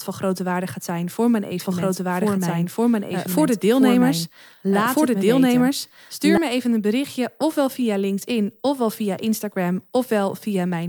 van grote waarde gaat zijn voor mijn evenement, voor, mijn, eh, voor de deelnemers. Laat het me weten. Stuur me even een berichtje, ofwel via LinkedIn, ofwel via Instagram, ofwel via mijn